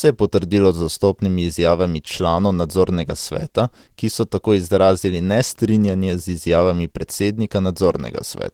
se je potrdilo z odstopnimi izjavami članov nadzornega sveta, ki so tako izrazili nestrinjanje z izjavami predsednika nadzornega sveta.